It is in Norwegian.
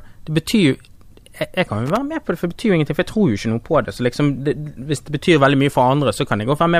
Det betyr jo jeg, jeg, kan jo være med på det, for det betyr jo ingenting. For jeg tror jo ikke noe på det. Så liksom, det, hvis det betyr veldig mye for andre, så kan jeg godt være med